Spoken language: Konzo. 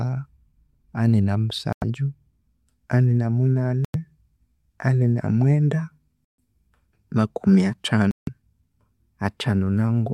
ani- namusanju, ani- namunani, ani- namwenda, makumi athanu, athanu nanguma,